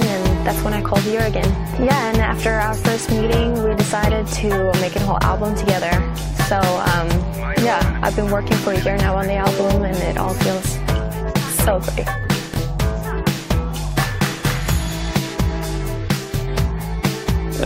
and that's when I called here again. Yeah, and after our first meeting we decided to make a whole album together. So um, yeah, I've been working for a year now on the album and it all feels so great.